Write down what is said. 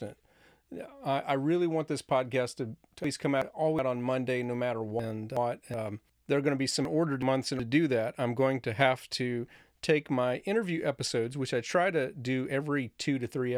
I, I really want this podcast to, to always come out on Monday, no matter what. And um, there are going to be some months in order to do that. I'm going to have to take my interview episodes, which I try to do every two to three